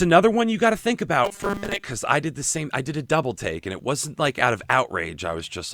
another one you got to think about for a minute because I did the same. I did a double take and it wasn't like out of outrage. I was just